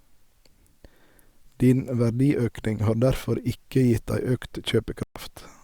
Din verdiøkning har derfor ikke gitt deg økt kjøpekraft.